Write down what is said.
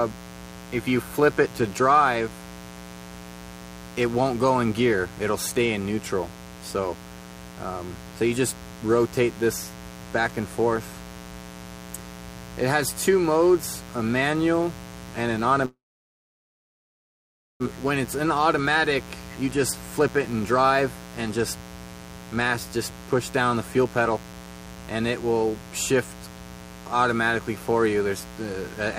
if you flip it to drive, it won't go in gear. It'll stay in neutral. So, um, so you just rotate this back and forth. It has two modes, a manual and an automatic. when it's an automatic, you just flip it and drive and just mass, just push down the fuel pedal and it will shift automatically for you. There's the, at